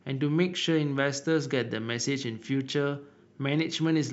and to make sure investors get the message in future management is